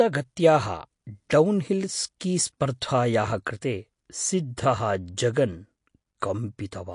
द्रुतगत्याः downhill स्कीस्पर्धायाः कृते सिद्धः जगन् कम्पितवान्।